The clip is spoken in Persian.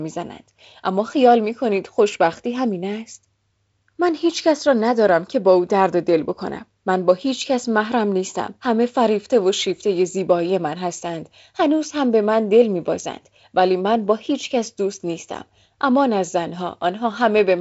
میزنند اما خیال میکنید خوشبختی همین است من هیچ کس را ندارم که با او درد و دل بکنم من با هیچ کس محرم نیستم همه فریفته و شیفته زیبایی من هستند هنوز هم به من دل میبازند ولی من با هیچ کس دوست نیستم امان از زنها آنها همه به